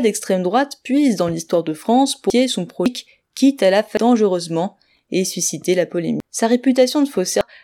d'extrême droite puise dans l'histoire de France pour son projet quitte à la dangereusement et susciter la polémique. Sa réputation de faussaire